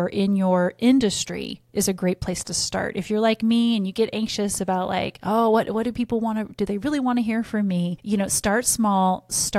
in your industry is a great place to start. If you're like me and you get anxious about like, oh, what what do people want to do they really want to hear from me? You know, start small, start